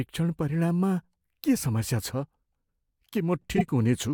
परीक्षण परिणाममा के समस्या छ? के म ठिक हुनेछु?